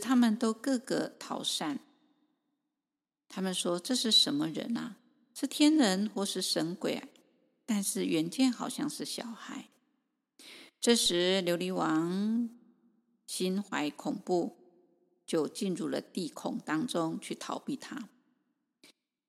他们都个个逃散。他们说：“这是什么人啊？”是天人或是神鬼，但是远见好像是小孩。这时琉璃王心怀恐怖，就进入了地孔当中去逃避他。